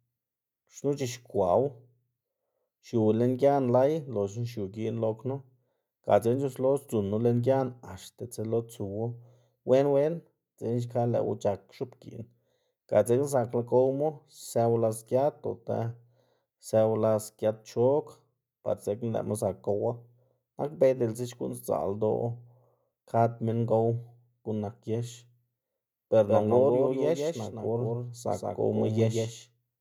Xnu c̲h̲ixkwaꞌwu xiuwu lën gian lay loxna xiu giꞌn lo knu, ga dzekna c̲h̲uslo sdzunu lën gian axta tselo tsunu wen wen, dzekna xka lëꞌwu c̲h̲ak x̱oꞌbgiꞌn, ga dzekna zakla gowmu sëwu las giat o zak sëwu las giat chog par dzekna xka lëꞌma zak gowu, nakbey diꞌltsa xkuꞌn sdzaꞌl ldoꞌ kad minn gow gu'n nak yex, ber nonga or yu yex nak or zak gowma yex.